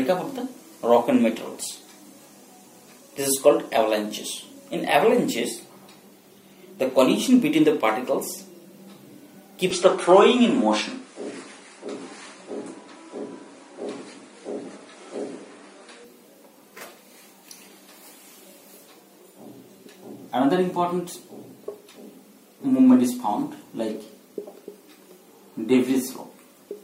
up of the rock and metals This is called avalanches. In avalanches, the collision between the particles keeps the throwing in motion. Another important movement is found like Debris flow.